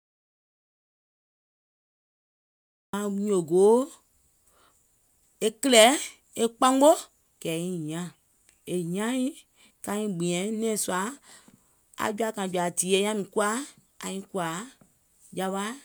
maaŋ nyòògoò, e kìlɛ̀, maŋ kpamò, kɛ̀ yèiŋ hiàŋ, è hiàiŋ, kaiŋ gbìɛ̀ŋ e nɛ̀ŋ suà, aŋ jɔ̀àkàìŋ jɔ̀à tìyèe nyàŋ mìŋ kuwa aiŋ kòà jawa